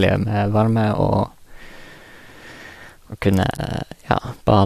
med varme og å kunne, ja, bade